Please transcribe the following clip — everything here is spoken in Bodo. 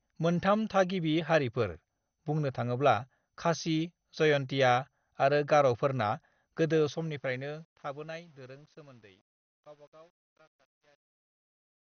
मोनथाम थागिबि हारिफोर, बुंनो थाड़ोब्ला, खासि, जयन्तिया आरो गार'फोरना गोदो समनिफ्रायनो थाबोनाय दोरों सोमोन्दै गावबागाव राजखानथियारि फसंथानफोरबो